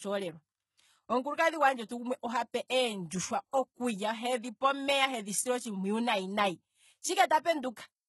holelwa, omukulukadhi gwandjetu ohape eendjushwa okulya hedhipe omeya niikulya hedhi sile otshimpwiyu nayi nayi, shi ike ta penduka